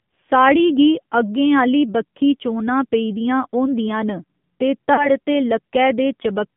साड़ी गी अग्गें आह्‌ली बक्खी चोनां पेदियां होंदियां न ते धड़ ते लक्कै दे चबक्खै